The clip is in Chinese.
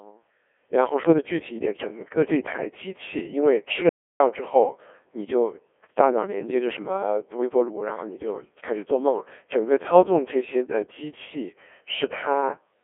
然后说的具体一点，整个这台机器，因为吃了药之后，你就大脑连接着什么微波炉，然后你就开始做梦。整个操纵这些的机器，是他